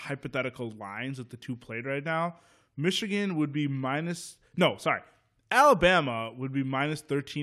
hypothetical lines that the two played right now. Michigan would be minus no, sorry, Alabama would be minus thirteen